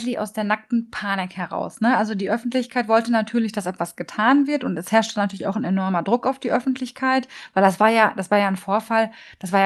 aus der nackten Panik heraus. Ne? Also die Öffentlichkeit wollte natürlich, dass etwas getan wird und es herrschte natürlich auch ein enormer Druck auf die Öffentlichkeit, weil das war ja, das war ja ein Vorfall, das war ja